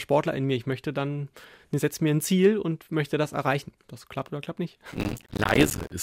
Sportler in mir. Ich möchte dann, ich ne, setze mir ein Ziel und möchte das erreichen. Das klappt oder klappt nicht. Mhm. Leise ist